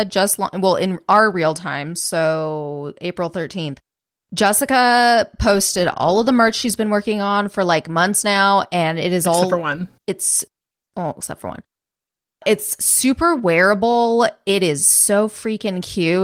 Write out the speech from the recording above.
just, well, in our real time, so April 13th, Jessica posted all of the merch she's been working on for like months now, and it is except all. Except for one. It's, oh, except for one. It's super wearable. It is so freaking cute.